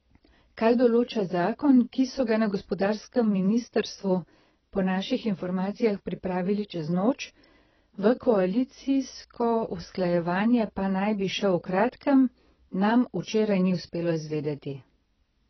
Kaj določa zakon, ki so ga na gospodarskem ministrstvu po naših informacijah pripravili čez noč, v koalicijsko usklajevanje pa naj bi šel v kratkem, nam včeraj ni uspelo izvedeti.